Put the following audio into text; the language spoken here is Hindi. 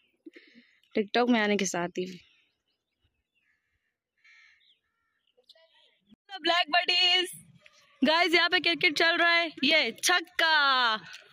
टिकटॉक में आने के साथ ही ब्लैक बडीज गाइज यहाँ पे क्रिकेट चल रहा है ये छक्का